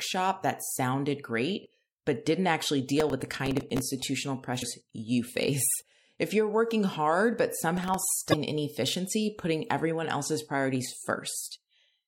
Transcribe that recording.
workshop that sounded great, but didn't actually deal with the kind of institutional pressures you face. If you're working hard, but somehow stuck in inefficiency, putting everyone else's priorities first.